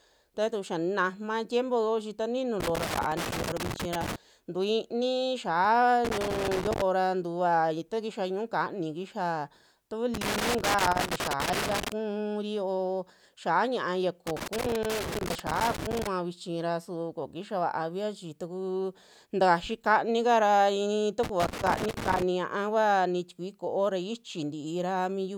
taatu xia ninama tiempo'o chi taninu loo ra vaa nixiyo ra vichira tu inii xiaa ñu'uyo ra tuva, itakixa ñuu kani kixia tau limunka taxiarika ku'uri yo'o xia ña'a ya kuu taxia kuua vichira su kokixa vaavia chi takuu takaxi kanikara i'i takuva kani kanii ña'a kua ni tikui ko'o ra ichi tiira mi